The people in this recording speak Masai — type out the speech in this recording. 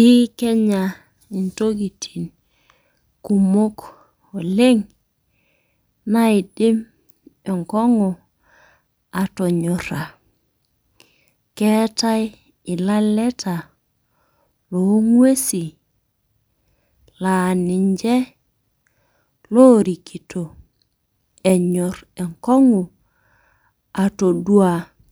Kenya intokitin kumok oleng' naidim enkong'u atonyora, keatai ilaleta loo ng'uesi naa ninche loorikito enyor enkong'u atodua,